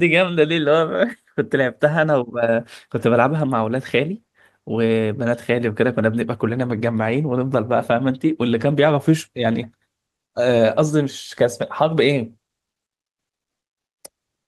دي جامدة دي اللي هو كنت لعبتها أنا وب... كنت بلعبها مع ولاد خالي وبنات خالي وكده كنا بنبقى كلنا متجمعين ونفضل بقى فاهمة أنت واللي كان بيعرف يش يعني آه، قصدي مش كان اسمها حرب إيه